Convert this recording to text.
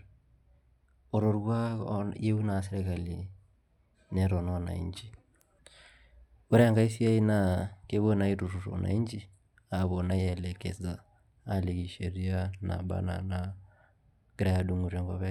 o tolkuak naa oyieu serikali neton wananchi ore engae siai naa kepuo naa aiturrur wananchi apuo naa aielekeza aliki sheria naaba naa enaa enagirai adung'u tolosho le